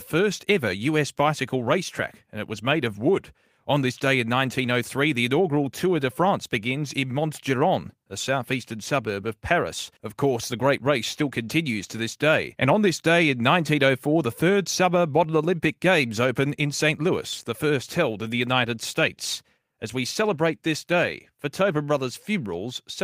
first ever US bicycle racetrack, and it was made of wood. On this day in 1903, the inaugural Tour de France begins in Montgeron, a southeastern suburb of Paris. Of course, the great race still continues to this day. And on this day in 1904, the third Summer Modern Olympic Games open in St. Louis, the first held in the United States. As we celebrate this day, for Tobin Brothers Funerals,